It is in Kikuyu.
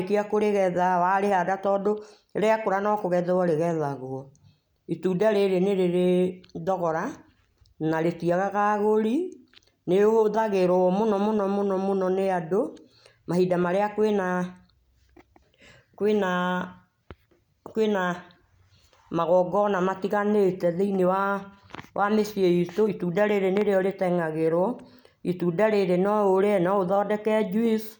kũrĩgetha, warĩhanda tondũ, rĩakũra no kũgethwo rĩgethagwo. Itunda rĩrĩ nĩ rĩrĩ thogora na rĩtiagaga agũri. Nĩ rĩhũthagĩrwo mũno mũno mũno mũno nĩ andũ mahinda marĩa kwĩna, kwĩna, kwĩna magongona matiganĩte thĩinĩ wa, wa mĩciĩ itũ, itunda rĩrĩ nĩ rĩo rĩteng'agĩrĩrwo. Itunda rĩrĩ no ũrĩe, no ũthondeke juice,